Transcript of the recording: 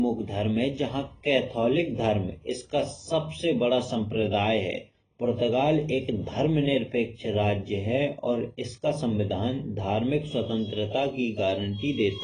प्रमुख धर्म। जहां कैथोलिक धर्म इसका सबसे बड़ा समुदाय है। पुर्तगाल एक धर्मनिरपेक्ष राज्य है और इसका संविधान धार्मिक स्वतंत्रता की गारंटी देता